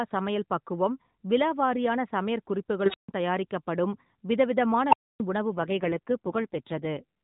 சமையல் பக்குவம் விலாவாரியான சமையற் குறிப்புகளுடன் தயாரிக்கப்படும் விதவிதமான உணவு வகைகளுக்கு புகழ்பெற்றது.